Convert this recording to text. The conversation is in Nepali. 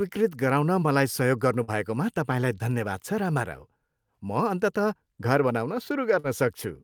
स्वीकृत गराउन मलाई सहयोग गर्नुभएकोमा तपाईँलाई धन्यवाद छ, रामाराव। म अन्ततः घर बनाउन सुरु गर्न सक्छु।